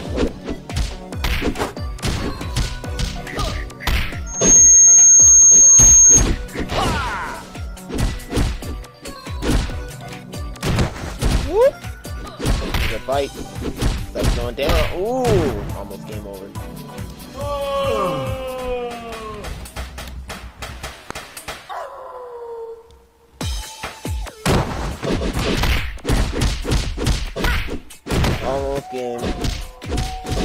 at him. game over. Oh. Almost game.